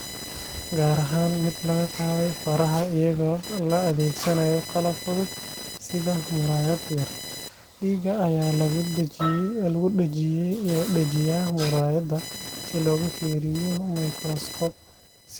gaar ahaan mid laga qaaday faraha iyadoo la adeegsanayo qalab fudud sida muraayad yar. Dhiigga ayaa lagu dhajiyaa muraayadda si loogu fiiriyo mikroskoob si